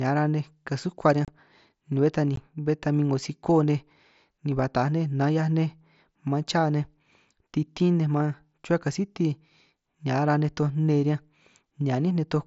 ara nej kasuka riñanj, ni bé ta ni bé ta min 'ngo si koo nej ni ba taaj nej nanj 'hiaj nej man cha nej titín nej man, chuhua kasiti ni ara nej to nne riñanj ni a'nin nej toj